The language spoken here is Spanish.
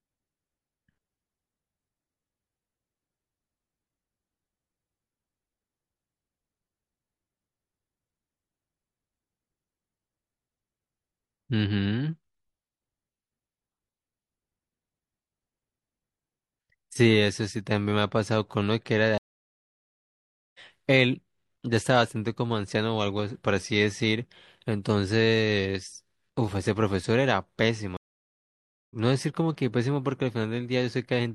Ujú. Sí, eso sí también me ha pasado con uno que era de Él ya estaba bastante como anciano o algo as- por así decir. Entonces, uff, ese profesor era pésimo, No decir como que pésimo porque al final del día yo sé que hay